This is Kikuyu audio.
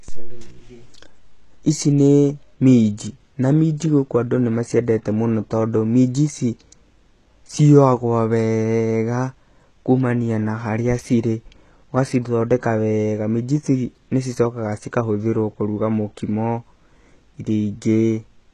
Ici nĩ minji, na minji gũkũ andũ gũkũ nĩ maciendete mũno tondũ, minji ici ciũagwo wega, kumania na harĩa cirĩ, ũgacithondeka wega. Minji ici nĩ cicokaga cikahũthĩrwo kũruga mũkimo, irio ingĩ